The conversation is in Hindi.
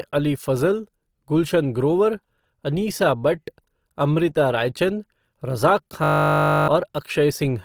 अली फज़ल, गुलशन ग्रोवर, अनीसा बट्ट, अमृता रायचंद, रज़ाक खान और अक्षय सिंह